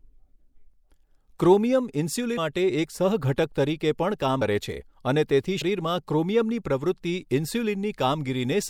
chromium insulin માટે એક સહઘટક તરીકે પણ કામ કરે છે અને તેથી શરીરમાં ક્રોમિયમની પ્રવૃત્તિ ઇન્સ્યુલિનની કામગીરીને